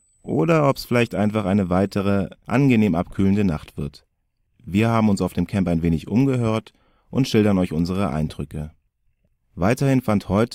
Oder ob es vielleicht einfach eine weitere, angenehm abkühlende Nacht wird. Wir haben uns auf dem Camp ein wenig umgehört und schildern euch unsere Eindrücke. Weiterhin fand heute